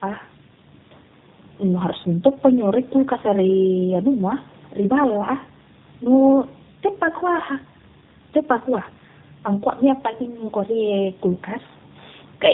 a, nu harus mintoppa injo rie kulkas a ri anua, ri balla a, nu te pakua ha, te pakua, angkua mia paki inni ngkua rie kulkas, ka